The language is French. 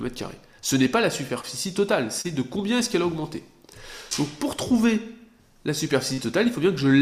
km. Ce n'est pas la superficie totale, c'est de combien est-ce qu'elle a augmenté. Donc pour trouver la superficie totale, il faut bien que je